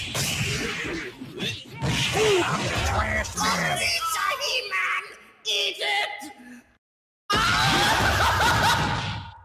He-Man!